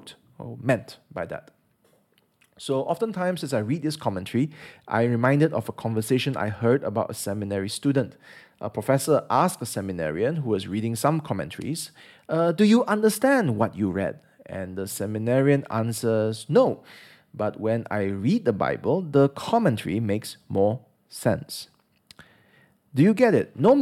or meant by that. So, oftentimes, as I read this commentary, I'm reminded of a conversation I heard about a seminary student. A professor asked a seminarian who was reading some commentaries, uh, Do you understand what you read? And the seminarian answers, No. But when I read the Bible, the commentary makes more sense. Do you get it? Normally,